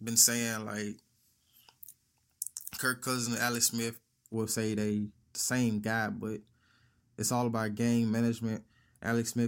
been saying like Kirk Cousins and Alex Smith will say they the same guy, but it's all about game management. Alex Smith